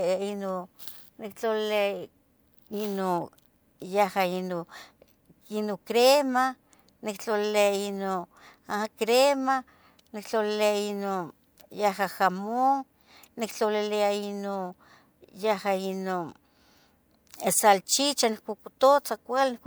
nictlolili yaja Inon crema, nictlolilia yaja jamón, nictlolilia ino yaja inon salchicha nicocototza, cuali